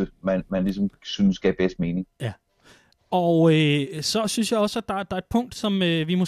mm. man, man ligesom synes skal bedst mening. Ja. Og øh, så synes jeg også, at der, der er et punkt, som øh, vi måske